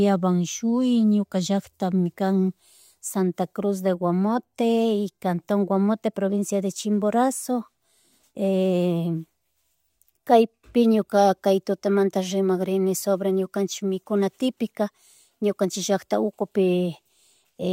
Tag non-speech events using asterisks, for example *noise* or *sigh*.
Banshuy, ñuka llacktami kan *noise* Santa Cruz de Guamote y cantón Guamote, provincia de Chimborazo. *hesitation* Kaypi, ñuka kay tutamanta rimakrini sobre ñukanchik mikuna típica. *noise* Ñukanchik llackta ukupi, *noise* *hesitation*